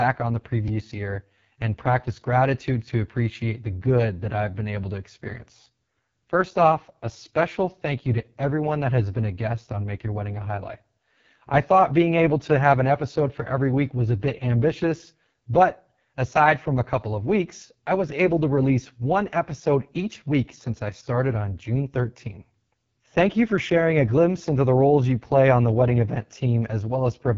back on the previous year and practice gratitude to appreciate the good that I've been able to experience. First off, a special thank you to everyone that has been a guest on Make Your Wedding a Highlight. I thought being able to have an episode for every week was a bit ambitious, but Aside from a couple of weeks, I was able to release one episode each week since I started on June 13. Thank you for sharing a glimpse into the roles you play on the wedding event team, as well as